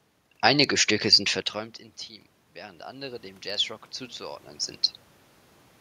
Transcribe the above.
Einige Stücke sind verträumt-intim, während andere dem Jazzrock zuzuordnen sind.